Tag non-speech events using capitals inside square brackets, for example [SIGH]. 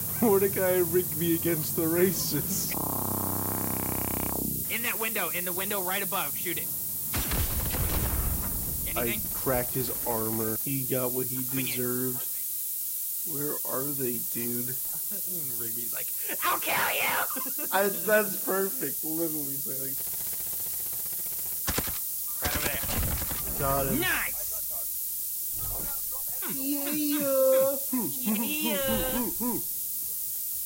[LAUGHS] Mordecai rigged me against the racists window, in the window right above. Shoot it. Anything? I cracked his armor. He got what he deserved. Where are they, dude? [LAUGHS] Rigby's like, I'll kill you! [LAUGHS] I, that's perfect. Literally so like... Right over there. Got him. Nice! Hmm. Yeah! [LAUGHS] yeah!